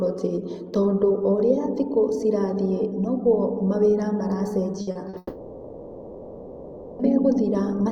tondũ o ũrĩa thikũ citathiĩ noguo mawĩra maracenjia megũthira